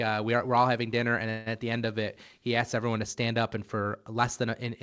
uh, we are, we're all having dinner, and at the end of it, he asks everyone to stand up and for less than a, in, in